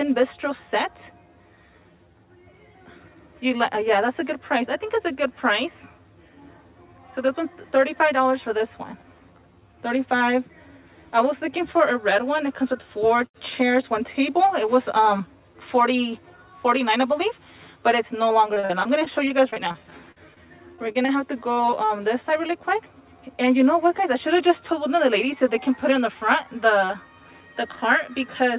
bistro set. You like? Uh, yeah, that's a good price. I think it's a good price. So this one's $35 for this one. 35 I was looking for a red one. It comes with four chairs, one table. It was um 40 49 I believe, but it's no longer there. I'm going to show you guys right now. We're going to have to go um this side really quick. And you know what guys? I should have just told one of the ladies that they can put in the front the the cart because